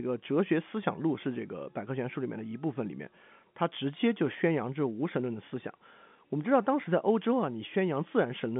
个《哲学思想录》是这个百科全书里面的一部分里面，他直接就宣扬这无神论的思想。我们知道，当时在欧洲啊，你宣扬自然神论